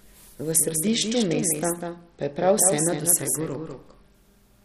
V središču mesta je prav vse na dosegu rok.